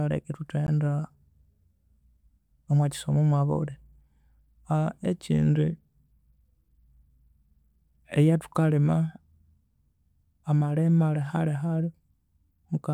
ethuthaghenda omwa kisomo mwabulhi ekindi eyathukalhima amalhima alhi halhi halhi mukabana